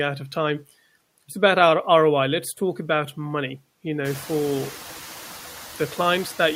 out of time. It's about our ROI. Let's talk about money. You know, for the clients that